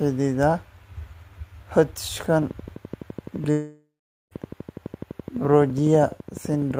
xidhiidha Hutchinson progeria syndrome?